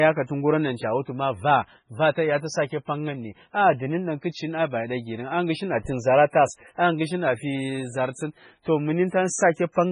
dya ka tu ngərwon ɗaŋ ca wul tə tu va:, ta dya tə paŋni da-duh, ah, gin ɗaŋ tə fin, yi da gi:riŋ, gin a ti:n zaar a tas. To məinin ta məan